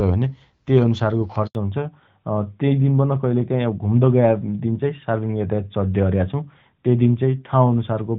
गयो भने तेइ अनुसारको खर्च हुन्छ । अँ तेइ दिन पन कइलेकाइ घुम्द गया दिन सार्वजनिक यातायात चड्डे अर्या छु । तेइ दिन चाइ ठाउँ अनुसारको